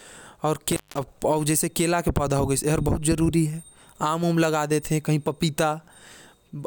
अउ के पौधा लगिस है। मोर घरे जग कही कही आम